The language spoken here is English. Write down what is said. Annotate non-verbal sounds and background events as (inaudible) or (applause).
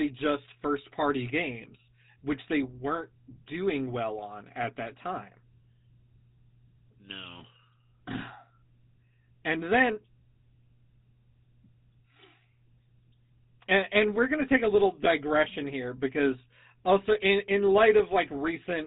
just first party games, which they weren't doing well on at that time. No. (clears throat) And then and, and we're going to take a little digression here because also in in light of like recent